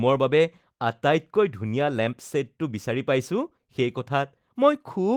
বাবে আটাইতকৈ ধুনীয়া লেম্পশ্বেডটো বিচাৰি পাইছো সেই কথাত মই খুব